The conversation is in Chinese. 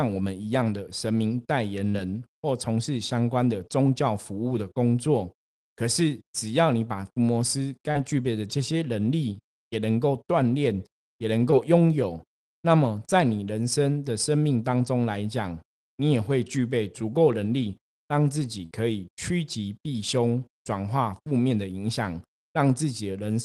我们一样的神明代言人或从事相关的宗教服务的工作，可是只要你把福摩斯该具备的这些能力也能够锻炼，也能够拥有，那么在你人生的生命当中来讲，你也会具备足够能力，让自己可以趋吉避凶，转化负面的影响，让自己的人